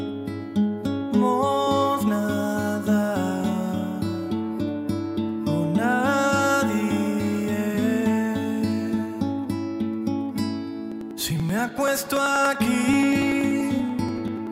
nada o nadie. Si me acuesto aquí,